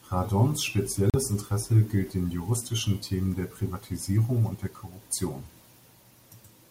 Radons spezielles Interesse gilt den juristischen Themen der Privatisierung und der Korruption.